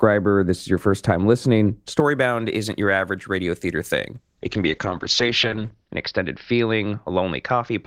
subscriber, this is your first time listening, Storybound isn't your average radio theater thing. It can be a conversation, an extended feeling, a lonely coffee